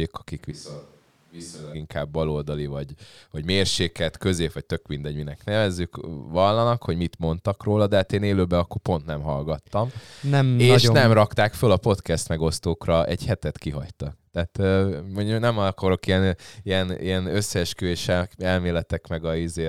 akik viszont viszonylag inkább baloldali, vagy, vagy mérséket, közép, vagy tök mindegy, minek nevezzük, vallanak, hogy mit mondtak róla, de hát én élőben akkor pont nem hallgattam. Nem és nagyon... nem rakták föl a podcast megosztókra, egy hetet kihagyta. Tehát mondjuk nem akarok ilyen, ilyen, ilyen összeesküvés elméletek meg a, izé